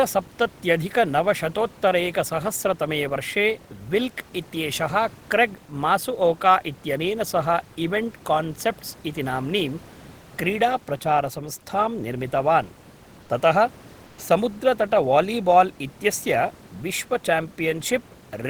अष्तसप्तत्यधिकनवशतोत्तरैकसहस्रतमे वर्षे विल्क् इत्येषः Craig Masuoka इत्यनेन सह इवेण्ट् कान्सेप्ट्स् इति नाम्नीं क्रीडाप्रचारसंस्थां निर्मितवान्, ततः समुद्रतटवालीबाल् इत्यस्य विश्वचाम्पियन्शिप्